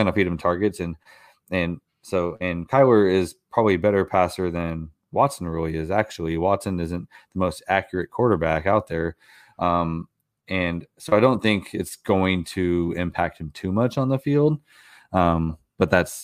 to feed him targets and and so and Kyler is probably a better passer than Watson really is. Actually, Watson isn't the most accurate quarterback out there. Um, and so I don't think it's going to impact him too much on the field. Um, but that's